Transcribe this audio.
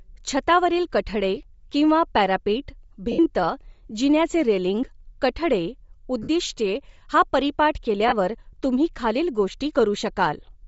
छतावरील कठडे किंवा पॅरापिट भिंत जिन्याचे रेलींग कठडे उद्दिष्ट्ये हा परीपाठ केल्यावर तुम्ही खालील गोष्टी करू शकाल.